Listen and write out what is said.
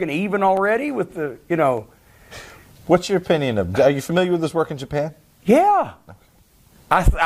even already with the. You know. What's your opinion of? Are you familiar with his work in Japan? Yeah. I, th I,